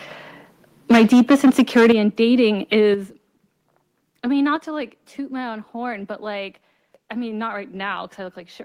my deepest insecurity in dating is, I mean, not to like toot my own horn, but like, I mean, not right now because I look like shit